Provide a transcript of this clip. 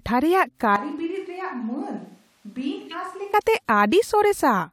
ᱴᱚᱴᱷᱟ ᱨᱮᱭᱟᱜ ᱠᱟᱹᱨᱤᱵᱤᱨᱤᱫ ᱨᱮᱭᱟᱜ ᱢᱟᱱ ᱵᱤᱱᱼᱟᱸᱥ ᱞᱮᱠᱟᱛᱮ ᱟᱹᱰᱤ ᱥᱚᱨᱮᱥᱟ ᱾